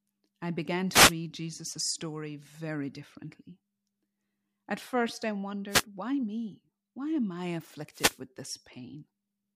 I began to read Jesus' story very differently. At first, I wondered, why me? Why am I afflicted with this pain?